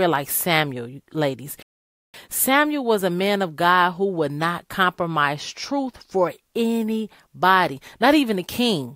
like samuel ladies samuel was a man of god who would not compromise truth for anybody not even the king